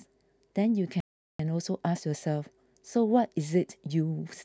then you can also ask yourself so what is it you